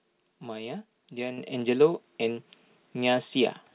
Mya Deangelo and Nyasia